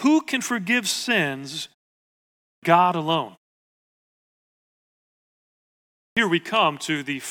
Who can forgive sins God alone? So here we come to the